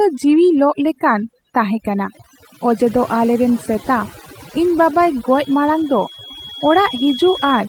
ᱫᱚ ᱡᱤᱣᱤ ᱞᱚᱜ ᱞᱮᱠᱟᱱ ᱛᱟᱦᱮᱸ ᱠᱟᱱᱟ ᱚᱡᱮᱫᱚ ᱟᱞᱮᱨᱮᱱ ᱥᱮᱛᱟ ᱤᱧ ᱵᱟᱵᱟᱭ ᱜᱚᱡ ᱢᱟᱲᱟᱝ ᱫᱚ ᱚᱲᱟᱜ ᱦᱤᱡᱩᱜ ᱟᱨ